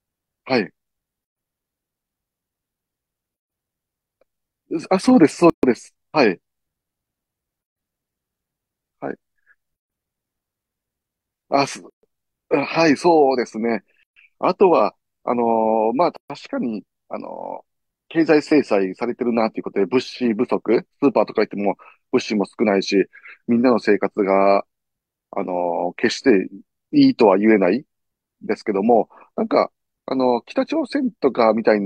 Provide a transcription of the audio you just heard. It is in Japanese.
はい。あ、そうです、そうです。はい。はいあ、す、はい、そうですね。あとは、あのーまあ確かに、あのー経済制裁されてるなということで、物資不足、スーパーとか行っても物資も少ないし、みんなの生活が、あのー決していいとは言えないですけども、なんか、あのー北朝鮮とかみたいに